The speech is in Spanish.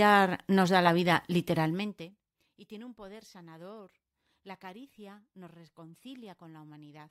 respirar nos da la vida literalmente y tiene un poder sanador la caricia nos reconcilia con la humanidad,